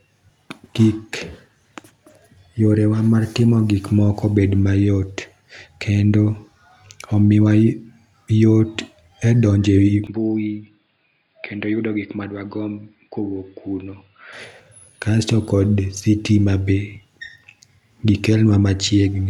kik yorewa mag timo gikwa obed mayot kendo omiwa yot e donjo e mbui kendo yudo gik ma dwagomb kowuok kuno. Kasto bende sitima be gikelnwa machiegni